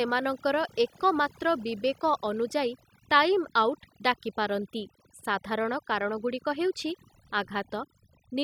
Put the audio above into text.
ସେମାନଙ୍କର ଏକମାତ୍ର ବିବେକ ଅନୁଯାୟୀ ଟାଇମଆଉଟ୍ ଡାକିପାରନ୍ତି, ସାଧାରଣ କାରଣଗୁଡ଼ିକ ହେଉଛି ଆଘାତ,